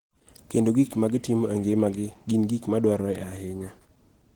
Kendo gik ma gitimo e ngimagi gin gik ma dwarore ahinya.